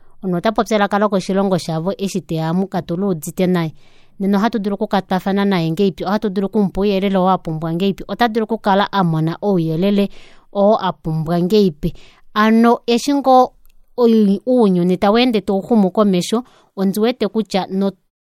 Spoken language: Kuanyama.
omunhu ota popi elaka lokoshilongo shavo eshi teya omu katuluudite naye nena ohatudulu okukwatafana naye ngahelipi ohatu dulu okumupa ouyelele oo apumbwa ngahelipi ota dulu okukala amona ouyelele oo apumbwa ngahelipi hano eshi ngoo ounyuni taweende tauxumu komesho ondiwete otwa